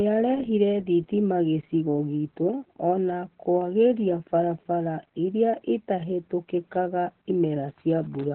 Ndĩarehire thitima Gĩcigo giitu ona kũagĩria barabara ĩria itahĩtũkĩkaga imera cia mbura.